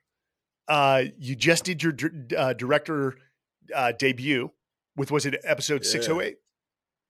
Uh, you just did your uh, director uh, debut with, was it episode yeah. 608?